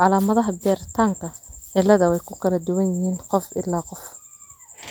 calaamadaha bertanka cilada way ku kala duwan yihiin qof ilaa qof.